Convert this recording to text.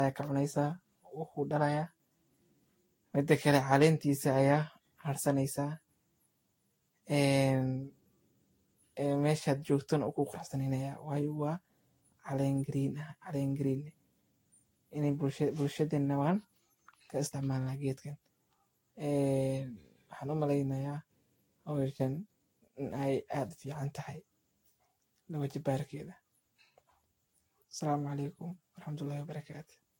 ya ka cunaysa uu ku dhalaya. mida kale caleentisa ayaa harsaneyso. Ee meshad joogton ugu qurxi nayaa, waayo waa caleen green aya caleen green ah. Ini bulshada bulshadaneynan ka istacmala geedken. Eee waxa nu maleynaya oo hawshan ay aad fiican tahay. La wajibaari keeda. Salaamu alaykum warhamtuhu Allahi wabarakaatuh.